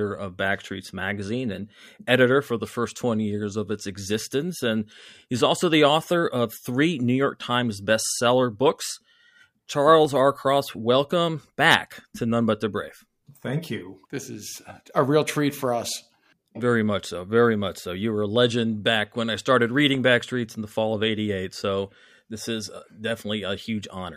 of Backstreets Magazine and editor for the first 20 years of its existence. And he's also the author of three New York Times bestseller books. Charles R. Cross, welcome back to None But the Brave. Thank you. This is a real treat for us. Very much so. Very much so. You were a legend back when I started reading Backstreets in the fall of 88. So this is uh, definitely a huge honor.